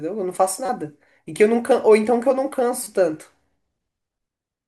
entendeu? Eu não faço nada. E que eu não can... Ou então que eu não canso tanto.